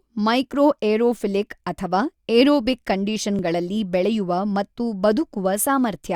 Microaerophilic ಅಥವಾ aerobic condition ಗಳಲ್ಲಿ ಬೆಳೆಯುವ ಮತ್ತು ಬದುಕುವ ಸಾಮರ್ಥ್ಯ.